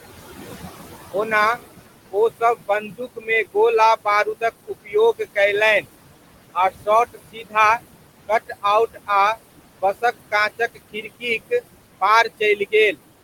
ओना,, ओसब बन्दूकमे गोला बारूदक उपयोग कयलनि, आ शॉट सीधा कटआउट आ बसक काँचक खिड़कीक पार चलि गेल।